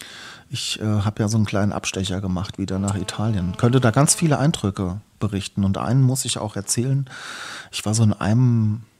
Ich äh, habe ja so einen kleinen Abstecher gemacht wieder nach Italien. Könnte da ganz viele Eindrücke berichten. Und einen muss ich auch erzählen. Ich war so in einem